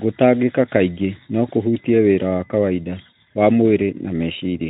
Gũtangĩka kaingĩ no kũhutie wĩra wa kawaida wa mwĩrĩ na meciria.